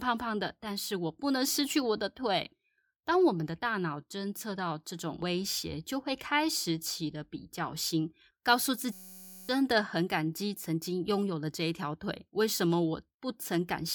胖胖的，但是我不能失去我的腿。”当我们的大脑侦测到这种威胁，就会开始起的比较心，告诉自真的很感激曾经拥有的这一条腿，为什么我不曾感谢